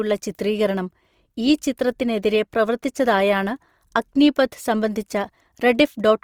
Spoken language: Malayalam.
ചിത്രീകരണം ഈ ചിത്രത്തിനെതിരെ പ്രവർത്തിച്ചതായാണ് അഗ്നീപഥ് സംബന്ധിച്ച റെഡിഫ് ഡോട്ട്